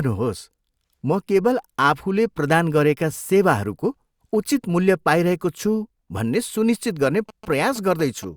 पर्खनुहोस्, म केवल आफूले प्रदान गरेका सेवाहरूको उचित मूल्य पाइरहेको छु भन्ने सुनिश्चित गर्ने प्रयास गर्दैछु।